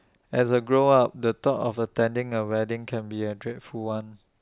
as A grown up the thought of attending A wedding can be A dreadful one